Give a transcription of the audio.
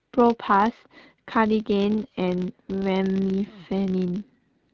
Propass Cartigain and Remifemin